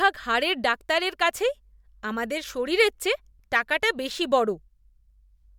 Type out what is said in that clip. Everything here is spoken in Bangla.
হাড়ের ডাক্তারের কাছেই আমাদের শরীরের চেয়ে টাকাটা বেশী বড়।